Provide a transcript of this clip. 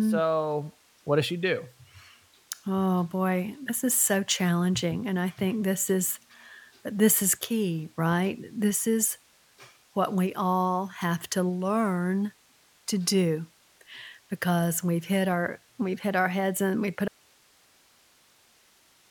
So what does she do? Oh boy, this is so challenging. And I think this is this is key, right? This is what we all have to learn to do because we've hit our we've hit our heads and we put